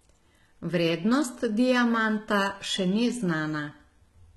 Vrednost diamanta še ni znana.